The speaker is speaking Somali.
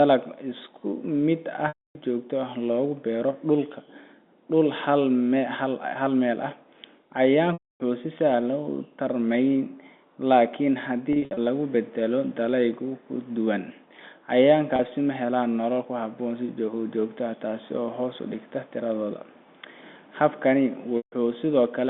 dalag isku mid ah joogto ah looga beero dhul hal meel ah, cayayaanku wuxuu si sahlan ugu tarmayaa halkaas. Laakiin haddii la beddelo dalagyada kala duwan, cayayaankaasi ma helaan nolol ku habboon si joogto ah, taas oo hoos u dhigaysa tiradooda. Habkani wuxuu sidoo kale